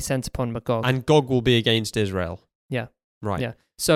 sent upon Magog, and Gog will be against Israel. Yeah. Right. Yeah. So